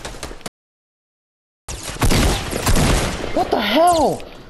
What the hell?